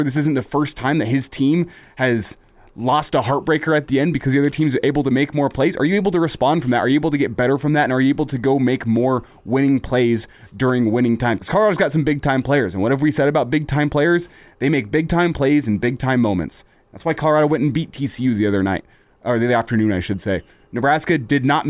this isn't the first time that his team has lost a heartbreaker at the end because the other team's able to make more plays? Are you able to respond from that? Are you able to get better from that? And are you able to go make more winning plays during winning time? Because Colorado's got some big time players. And what have we said about big time players? They make big time plays and big time moments. That's why Colorado went and beat TCU the other night, or the afternoon, I should say. Nebraska did not